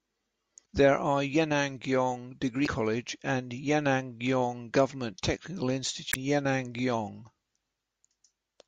There are Yenangyaung Degree College and Yenangyaung Government Technical Institute Yenangyaung.